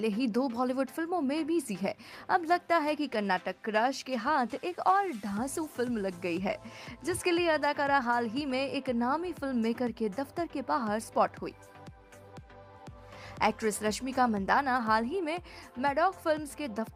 ही दो बॉलीवुड फिल्मों में बिजी है अब लगता है कि कर्नाटक क्रश के हाथ एक और ढांसू फिल्म लग गई है जिसके लिए अदाकारा हाल ही में एक नामी फिल्म मेकर के दफ्तर के बाहर स्पॉट हुई एक्ट्रेस रश्मिका मंदाना हाल ही में मैडॉक फिल्म्स के दफ्तर